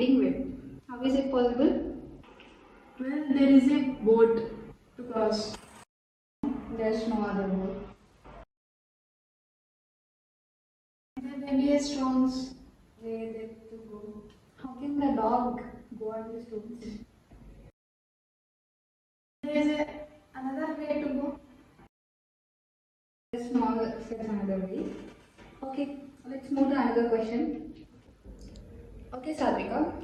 getting wet. How is it possible? Well, there is a boat to cross. There's no other way. There may be a strong way there to go. How can the dog go on the stones? There is a, another way to go. There's no another way. Okay, let's move to another question. Okay, Sadhika,